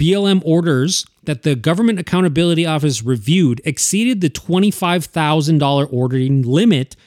BLM orders that the Government Accountability Office reviewed exceeded the $25,000 ordering limit